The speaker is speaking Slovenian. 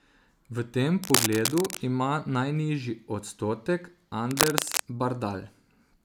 V tem pogledu ima najnižji odstotek Anders Bardal.